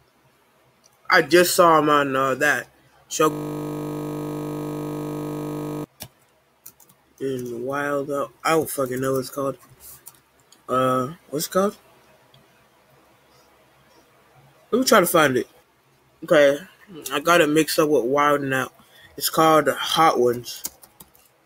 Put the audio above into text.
I just saw him on uh, that show and Wild. I don't fucking know what it's called. Uh, what's it called? Let me try to find it. Okay. I got it mixed up with Wild 'N Out. It's called Hot Ones.